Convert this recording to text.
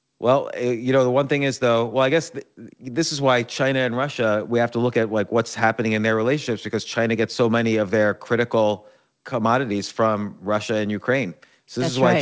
Well, uh, you know, the one thing is though, well, I guess th- this is why China and Russia, we have to look at like what's happening in their relationships because China gets so many of their critical commodities from Russia and Ukraine. So this That's is why right.